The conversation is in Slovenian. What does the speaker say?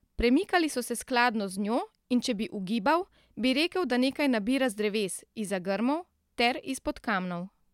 Premikali so se skladno z njo, in če bi ugibal, bi rekel, da nekaj nabira z dreves, izza grmov ter izpod kamnov.